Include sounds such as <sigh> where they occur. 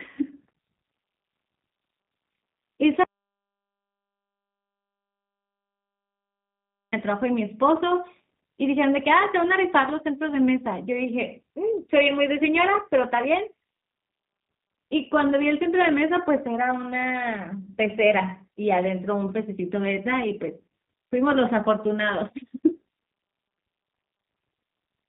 Es el trabajo de mi esposo y dijeron de que, ah, se van a rifar los centros de mesa. Yo dije, "Mm, se oye muy de señora, pero está bien. Y cuando vi el centro de mesa, pues era una pecera y adentro un pececito beta y pues fuimos los afortunados. <laughs>